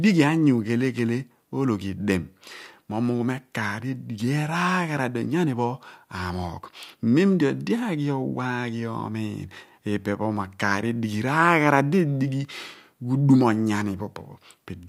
anyu ghele ghele ologhi dim mo ekaar edighi raaghara di onyani pho amoogh. Mem di odi aghi owaaghi omiin iphen pho mughumo ekaar ni edighi raaghara di edi ghudum onyani pho. po iduon